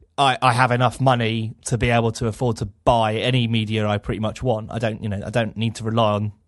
I, I have enough money to be able to afford to buy any media I pretty much want. I don't, you know, I don't need to rely on